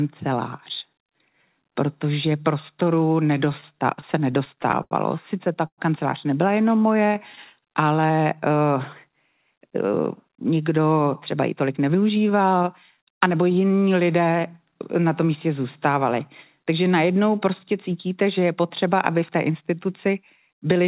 kancelář, protože prostoru nedosta- se nedostávalo. Sice ta kancelář nebyla jenom moje, ale uh, uh, nikdo třeba ji tolik nevyužíval, anebo jiní lidé na tom místě zůstávali. Takže najednou prostě cítíte, že je potřeba, aby v té instituci byly